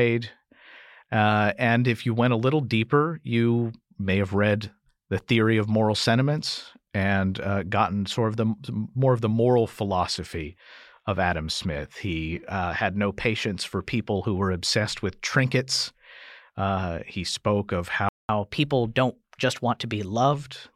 trade. Uh, and if you went a little deeper, you may have read the theory of moral sentiments and uh, gotten sort of the more of the moral philosophy of Adam Smith. He uh, had no patience for people who were obsessed with trinkets. Uh, he spoke of how people don't just want to be loved,